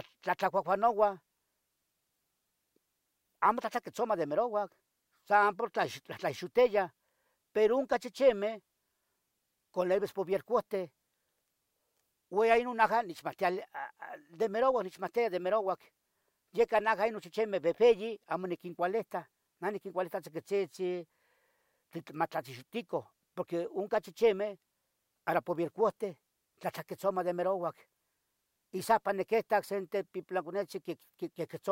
san por tlahtlauahuanouah, amo tlahtlaquetzomah. de merouac san por tlas, tlahtlaixuhteyah peru unca chichimeh. co livis puvielcouhtih, uon ya inun najah, nichmahtia a, de. merouac nehcmahtiaa de merouac, yica najah inun chichimeh. vehveyi amo niquincualita, nah niquincualita tziquitzitzin. tlin matlachixticoh, pohque unca chichimeh ara puvielcouhtih. tlahtlaquetzomah de merouac Isahpa nequetac sente qui, quiquequehtzonqueh.